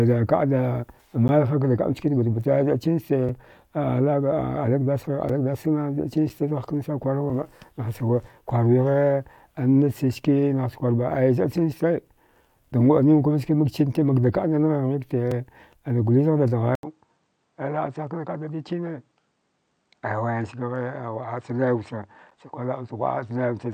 kaɗda malhachkine kada kaɗ njkine batbata chinste a laɗga ali gdass ali gdass na zɗachista zaghknasana kwarghvama nacha kwarwigha a nacha ske nahcha kwarba aya zɗachinste da ngɗaninkwava ska makchinte makda kada nghigh mikte anagole zaghda dghayau aya lachgkna kaɗtada chine aya wainsag gha a ghwa. a aya naiwudcha kwar la. a ftghwa.